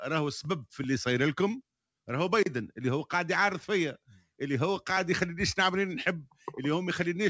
راهو السبب في اللي صاير لكم راهو بايدن اللي هو قاعد يعارض فيا اللي هو قاعد يخلينيش نعمل اللي نحب اللي هم يخلينيش